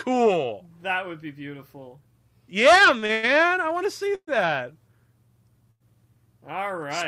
cool. That would be beautiful. Yeah, man. I want to see that. All right.